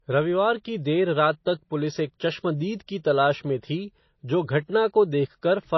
रविवार की देर रात तक पुलिस एक चश्मदीद की तलाश में थी, जो घटना को देखकर